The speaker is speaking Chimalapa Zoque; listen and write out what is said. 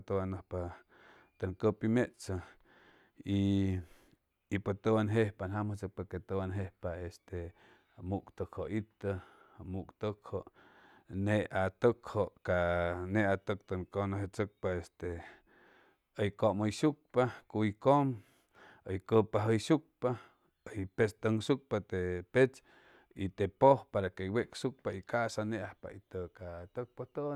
tʉwan nʉcspa tʉn cʉpi mechʉ y pʉj tʉwan jejpa ʉn jamʉjchʉcpa que tʉwan jejpa este muk tʉkjʉ itʉ muk tʉkjʉ nea tʉkjʉ ca nea tʉk tʉn cʉnʉcechʉcpa este hʉy cʉn hʉyshucpa cuy cʉm hʉy cʉpajʉyshucpa hʉy petz tʉŋsucpa te petz y te pʉj para que hʉy weksucpa y ca'sa neajpa itʉ ca tʉk pʉj tʉn